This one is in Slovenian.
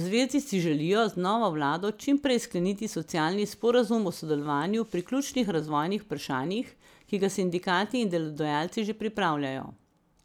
zvezi si želijo z novo vlado čim prej skleniti socialni sporazum o sodelovanju pri ključnih razvojnih vprašanjih, ki ga sindikati in delodajalci že pripravljajo.